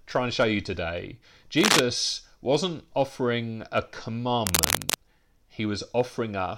try and show you today, Jesus wasn't offering a commandment, he was offering